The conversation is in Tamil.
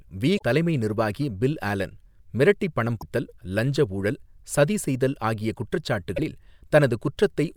வீகோ தலைமை நிர்வாகி பில் ஆலன் மிரட்டிப் பணம் பறித்தல், லஞ்ச ஊழல், சதி செய்தல் ஆகிய குற்றச்சாட்டுகளில் தனது குற்றத்தை